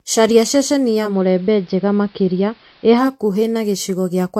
caria ceceni ya mulembe njega makĩria ĩ hakuhĩ na gĩcigo gĩakwa